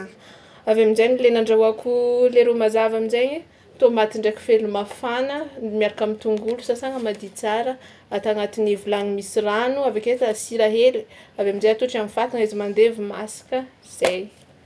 avy amin-jainy le nandrahoako le romazava amin-jaigny tômaty ndraiky felimafana miaraka am'tongolo sasagna mady tsara ata anatin'ny vilany misy rano avy ake ata sira hely avy amin-jay atotry am'fatagna izy mandevy izy masaka, zay.